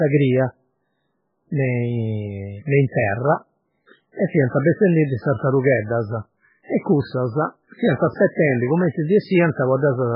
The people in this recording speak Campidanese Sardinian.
cria me me in terra e fiant bessendindi is tartarugheddas e cussas fiant aspettendi cumenti ndi 'essiant po ddas